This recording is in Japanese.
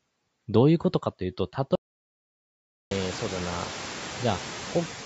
どういうことかというと、例えー、そうだな。じゃあ、コッ